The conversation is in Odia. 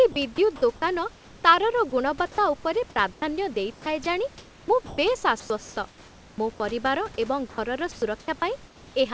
ବିଦ୍ୟୁତ ଦୋକାନ ତାରର ଗୁଣବତ୍ତା ଉପରେ ପ୍ରାଧାନ୍ୟ ଦେଇଥାଏ ଜାଣି ମୁଁ ବେଶ୍ ଆଶ୍ୱସ୍ତ। ମୋ ପରିବାର ଏବଂ ଘରର ସୁରକ୍ଷା ପାଇଁ ଏହା